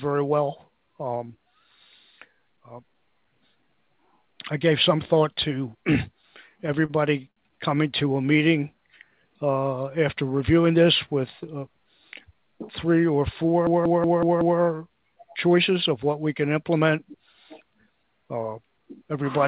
very well. Um, I gave some thought to everybody coming to a meeting uh, after reviewing this with uh, three or four choices of what we can implement. Uh, everybody